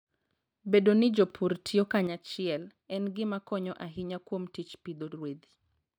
Bedo ni jopur tiyo kanyachiel, en gima konyo ahinya kuom tij pidho ruedhi.